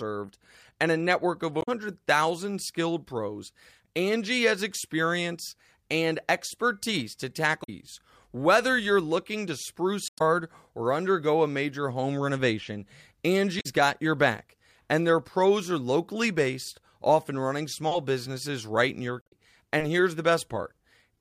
served and a network of 200,000 skilled pros. Angie has experience and expertise to tackle ease. Whether you're looking to spruce backyard or undergo a major home renovation, Angie's got your back, and their pros are locally based, often running small businesses right in your And here's the best part